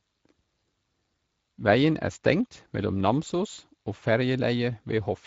- Veien er stengt mellom Namsos og ferjeleiet ved